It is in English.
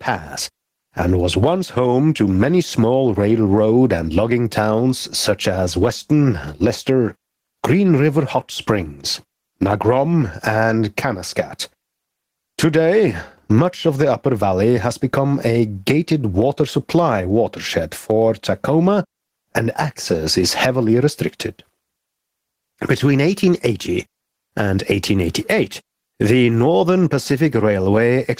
Pass and was once home to many small railroad and logging towns such as Weston, Lester, Green River Hot Springs, Nagrom, and Kanaskat. Today, much of the upper valley has become a gated water supply watershed for Tacoma, and access is heavily restricted. Between 1880 and 1888, the Northern Pacific Railway